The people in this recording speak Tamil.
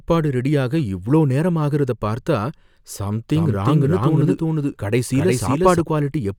சாப்பாடு ரெடியாக இவ்ளோ நேரம் ஆகுறத பார்த்தா சம்திங் ராங்குனு தோணுது. கடைசியில சாப்பாடு குவாலிட்டி